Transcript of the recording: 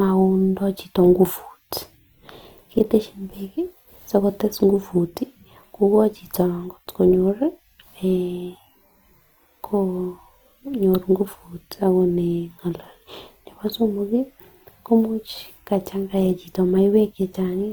mokotindo chito nguvut keteshin beek sikotes nguvut tii kokoin chito konyori konyor nguvut tii akot nengololi. Nebo somok kii ko much kayee chito maiwek chechangi